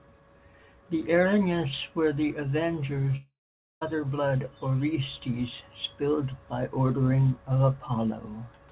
The Erinyes were the avengers mother-blood Orestes spilled by ordering of Apollo.